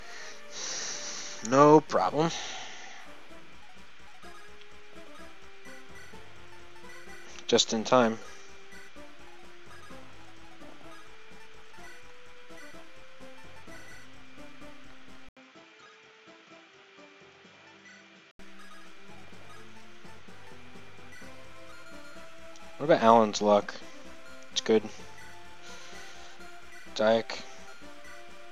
No problem. Just in time. Allen's luck. It's good. Dyke.